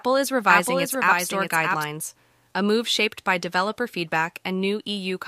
Apple is revising its App Store guidelines, a move shaped by developer feedback and new EU